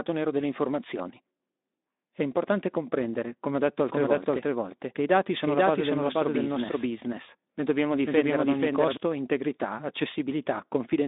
nero delle informazioni. È importante comprendere, come ho detto altre volte, che i dati sono la base del nostro business. Ne dobbiamo difendere ad ogni costo integrità, accessibilità,